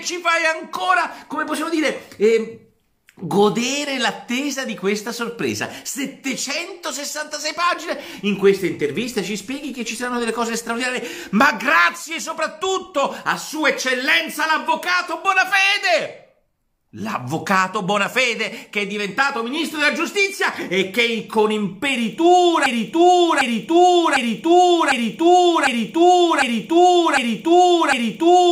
ci fai ancora, come possiamo dire... Eh, godere l'attesa di questa sorpresa. 766 pagine. In questa intervista ci spieghi che ci saranno delle cose straordinarie, ma grazie soprattutto a Sua Eccellenza l'Avvocato Bonafede. L'avvocato Bonafede che è diventato ministro della giustizia e che con imperitura,